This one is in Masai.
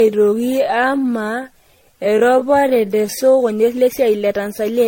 aitoki ama, eropare tesokoni lesiai te Tanzania